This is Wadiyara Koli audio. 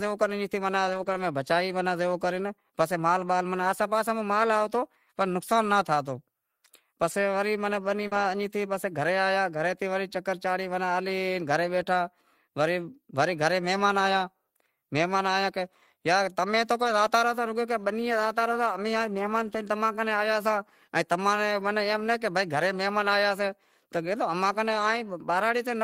زیوو کر امیں بچائی زیوو کر پسے مال بال ماناں آساں پاساں ماہ مال آہوتو پنڑ نقصان ناں تھاتوپسے وری بنی ماہ ایئں تھی ورے گھرے آیا گھریں تھی وڑے چکر چانڑی ماناں ہلی گھری بیٹھا ورے گھرے مہمان آیا کہ یار تمہیں تو زاتا راہتا امیں تو مہمان تھائے تمہاں کناں آیا ہتا ائیں تمہیں اینئں ناں کہ گھرے مہمان آیا سے تو اماں کن بہراڑی ماہ